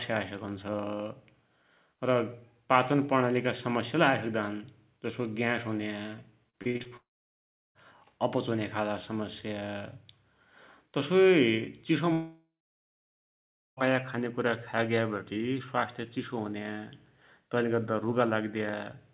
आइ सकन्छ । र पाचन प्रणालीका समस्या लै आइ सक्दान, जसो ग्यास हुन्या, पेट अपच हुन्या खालका समस्या । तसोइ चिसो नपकायाका खान्याकुा खाइग्यावटी स्वास्थ्य चिसो हुन्या, तैले गद्दा रुघा लाग्द्या,